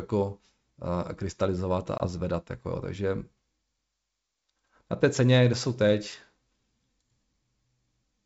jako uh, krystalizovat a, a zvedat, jako, jo, takže na té ceně, kde jsou teď,